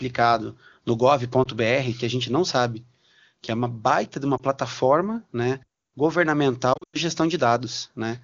aplicado no gov.br que a gente não sabe, que é uma baita de uma plataforma né, governamental de gestão de dados. Né?